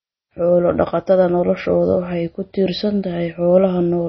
Xoolo-dhaqatada noloshoodu waxay ku tiirsan tahay xoolaha nool.